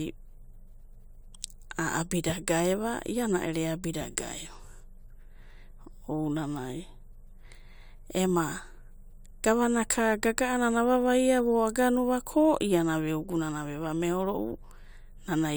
a'abida gaeva, iana ero eabida gaeva ounanai, emu gavana gaga'anana ava vavaiava ko iana veogu nana veva meoro'u nana